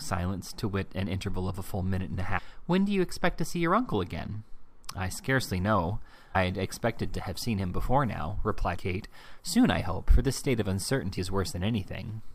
silence, to wit an interval of a full minute and a half, when do you expect to see your uncle again? I scarcely know. I had expected to have seen him before now, replied Kate. Soon, I hope, for this state of uncertainty is worse than anything.